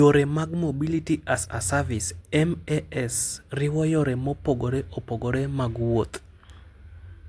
Yore mag Mobility-as-a-Service (MaaS) riwo yore mopogore opogore mag wuoth.